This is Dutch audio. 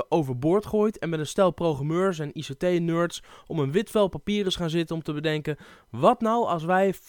overboord gooit en met een stel programmeurs en ICT-nerds om een wit vel papier is gaan zitten om te bedenken: wat nou als wij